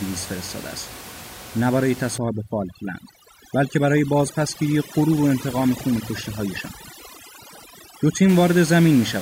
انگلیس فرستاده است. نه برای تصاحب فالکلند بلکه برای بازپسگیری غرور و انتقام خون کشته هایشان. دو تیم وارد زمین می